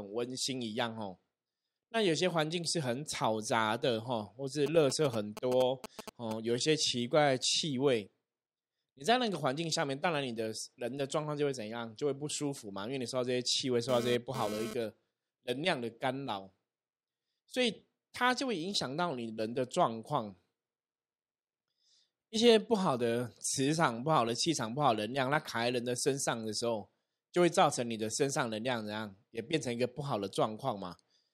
很温馨一样哦。那有些环境是很嘈杂的哈，或是垃圾很多哦，有一些奇怪气味。你在那个环境下面，当然你的人的状况就会怎样，就会不舒服嘛，因为你受到这些气味，受到这些不好的一个能量的干扰，所以它就会影响到你人的状况。一些不好的磁场、不好的气场、不好能量，那卡在人的身上的时候。就会造成你的身上能量怎样也变成一个不好的状况嘛？